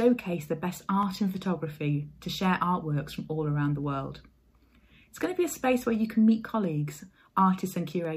showcase the best art and photography, to share artworks from all around the world. It's going to be a space where you can meet colleagues, artists and